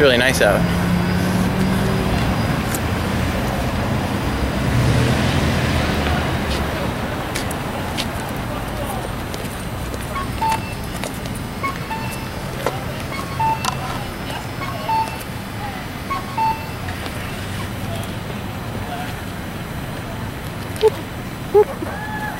really nice out.